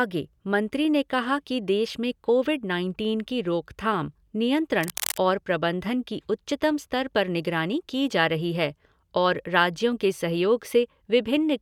आगे, मंत्री ने कहा कि देश में कोविड नाइनटीन की रोकथाम, नियंत्रण और प्रबंधन की उच्चतम स्तर पर निगरानी की जा रही है और राज्यों के सहयोग से विभिन्न